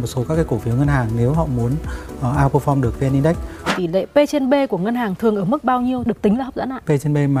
một số các cái cổ phiếu ngân hàng nếu họ muốn ờ, outperform được VN Index. Tỷ lệ P trên B của ngân hàng thường ở mức bao nhiêu được tính là hấp dẫn ạ? P trên B